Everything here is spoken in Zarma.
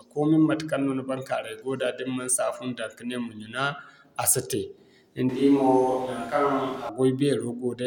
koomi matekaŋ no ni baŋkaaray go da da ni man safun daŋ ka ne ma ɲuna, a si te. Ni di mo, naŋkaŋ a goy beero go day